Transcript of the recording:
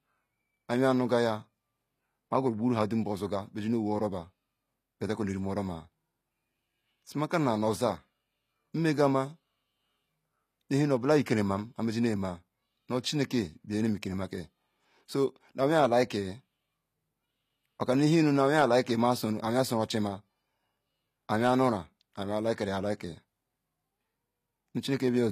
ahuya oun ga ya ma guru buburu ha dum bu su ga beji nu uwu oro ba bitta izu nu irieme oro ma, su ma Kabra ohho oza, emega ma ehi un obieas kerima ene ji neeme ma or chimeke bu ye yerim kerima ki, so almyran leke, oka thi chuyen like ahaya soru ochi ma, ah ahaya cuma aluyus like you Like nu chimkke yezi